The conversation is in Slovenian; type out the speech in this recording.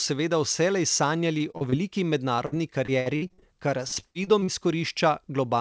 seveda vselej sanjali o veliki mednarodni karieri, kar s pridom izkorišča